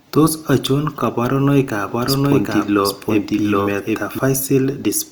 Tos achon kabarunaik ab Spondyloepimetaphyseal